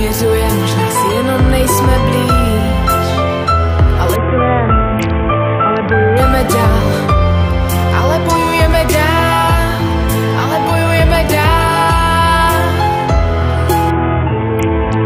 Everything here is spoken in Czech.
směřuje.